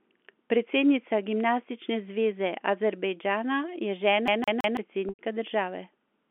Predsednica gimnastične zveze Azerbajdžana je žena predsednika države.